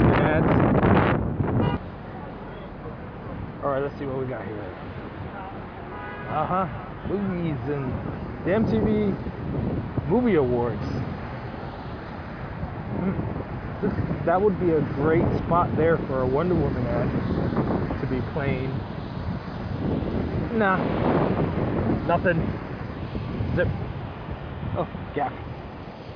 ads. All right, let's see what we got here. Uh-huh, movies and the MTV Movie Awards. Hmm. This, that would be a great spot there for a Wonder Woman ad to be playing. Nah, nothing. Zip. Oh, yeah.